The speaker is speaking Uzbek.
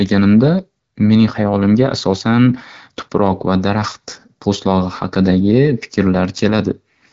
o'ylaganimda, mening hayolimga asosan tuproq va daraxt poʻslogʻi haqidagi fikrlar keladi.